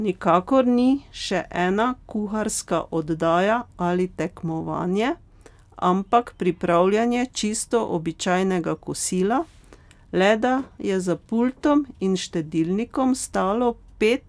nikakor ni še ena kuharska oddaja ali tekmovanje, ampak pripravljanje čisto običajnega kosila, le da je za pultom in štedilnikom stalo pet